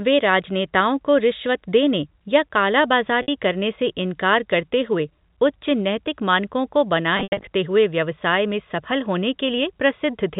वे राजनेताओं को रिश्वत देने या काला बाज़ारी करने से इनकार करते हुए उच्च नैतिक मानकों को बनाए रखते हुए व्यवसाय में सफल होने के लिए प्रसिद्ध